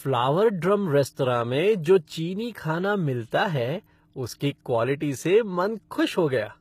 Flower Drum restaurant में जो चीनी खाना मिलता है उसकी क्वालिटी से मन खुश हो गया।